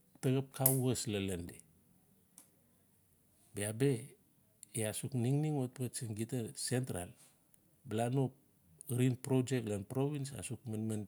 taxap xa was lalon di. Bia bi iaa suk ningning watwat siin gita sentral bala no xarim project nan province asuk manman